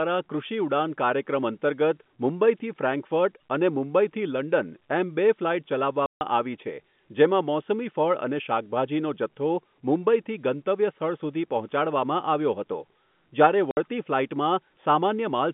દ્વારા કૃષિ ઉડાન કાર્યક્રમ અંતર્ગત મુંબઇથી ફ્રેન્કફર્ટ અને મુંબઇથી લંડન એમ બે ફ્લાઇટ ચલાવવામાં આવી છે જેમાં મોસમી ફળ અને શાકભાજીનો જથ્થો મુંબઇથી ગંતવ્ય સ્થળ સુધી પહોંચાડવામાં આવ્યો હતો જ્યારે વળતી ફ્લાઇટમાં સામાન્ય